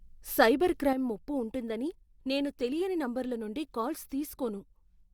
Cyber crime ముప్పు ఉంటుందని నేను తెలియని నంబర్ల నుండి కాల్స్ తీసుకోను.